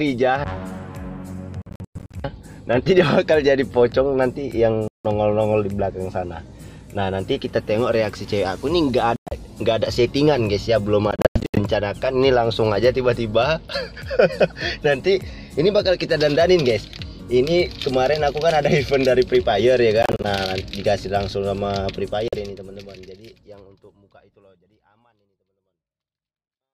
Rija. Nanti dia bakal jadi pocong nanti yang nongol-nongol di belakang sana. Nah, nanti kita tengok reaksi cewek aku nih nggak ada nggak ada settingan guys ya, belum ada direncanakan. Ini langsung aja tiba-tiba. nanti ini bakal kita dandanin guys ini kemarin aku kan ada event dari Free Fire ya kan nah dikasih langsung sama Free Fire ini teman-teman jadi yang untuk muka itu loh jadi aman ini teman-teman nah